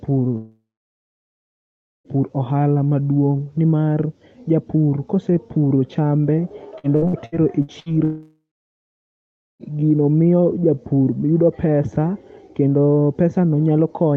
japur japur ohala maduong' nimar, japur kosepuro chambe ma otero e chiro gino miyo japur yudo pesa kendo pesano nyalo konye